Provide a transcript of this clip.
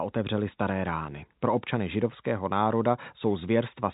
otevřeli staré rány. Pro občany židovského národa jsou zvěrstva